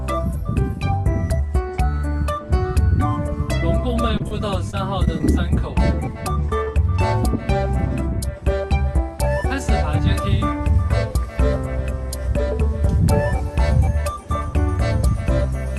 龙控迈不到三号灯三口。